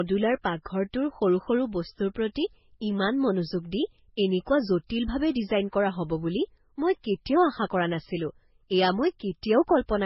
Modular পাকঘৰটোৰ সৰু সৰু বস্তুৰ প্ৰতি ইমান মনোযোগ দি এনেকুৱা জটিলভাৱে ডিজাইন কৰা হ'ব বুলি মই কেতিয়াও আশা কৰা নাছিলোঁ! এয়া মই কেতিয়াও কল্পনা